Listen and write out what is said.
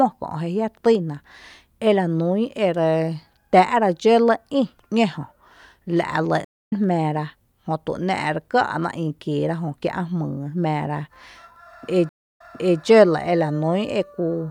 ´mo kö’ jé jiä’ retýna elanún ere tⱥⱥ’ ra dxǿ lɇ ï ‘ñǿ jo, la’ re lɇ re jmⱥⱥra jötu re ká’a’ na ï kieera jö kiä’ jmyy re jmⱥⱥra edxǿ lɇ ela nún ekú